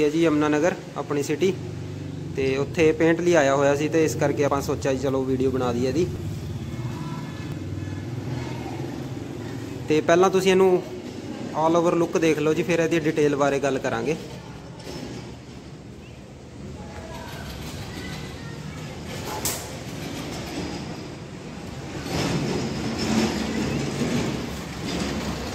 ge ji Yamna Nagar, apni city ਤੇ ਉੱਥੇ paint ਲਈ ਆਇਆ ਹੋਇਆ ਸੀ ਤੇ ਇਸ ਕਰਕੇ ਆਪਾਂ ਸੋਚਿਆ ਜੀ ਚਲੋ ਵੀਡੀਓ ਬਣਾ ਦਈਏ ਇਹਦੀ ਤੇ ਪਹਿਲਾਂ ਤੁਸੀਂ ਇਹਨੂੰ ਆਲ ਓਵਰ ਲੁੱਕ ਦੇਖ ਲਓ ਜੀ ਫਿਰ ਇਹਦੀ ਡਿਟੇਲ ਬਾਰੇ ਗੱਲ ਕਰਾਂਗੇ